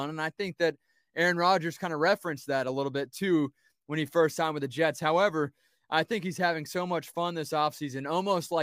And I think that Aaron Rodgers kind of referenced that a little bit too when he first signed with the Jets. However, I think he's having so much fun this offseason, almost like